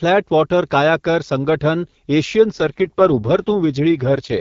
Flat water kayaker સંગઠન Asian circuit પર ઊભરતું વીજળીઘર છે.